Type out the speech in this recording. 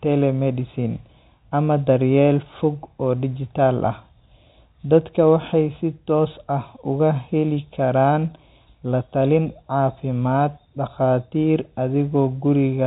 telemedicine ama daryeel fog oo dhijitaal ah. Dadka waxay si toos ah uga heli karaan la-talin caafimaad dhakhaatiir adigoo gurigaaga